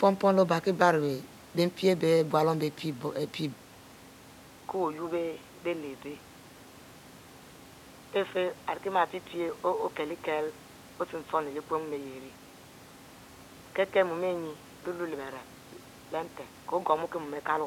opom-pom ori bierie mpi ari bie bualuom bic pie bieh entefie ari rie mama pic-pueh okielikile ochin-chin loeh kum mua ari ire okiele mua inne lulea leh bierep leh kienten ko gum kie mua ankielo